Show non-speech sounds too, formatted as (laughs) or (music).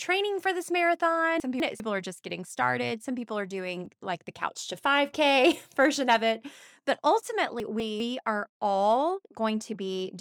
training for this marathon. Some people are just getting started. Some people are doing like the couch to 5K (laughs) version of it. But ultimately, we are all going to be